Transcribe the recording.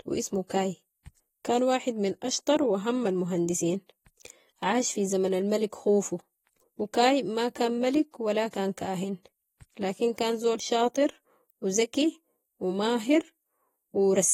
واسمو كاي كان واحد من أشطر واهم المهندسين، عاش في زمن الملك خوفو وكاي ما كان ملك ولا كان كاهن، لكن كان زول شاطر وزكي وماهر ورسام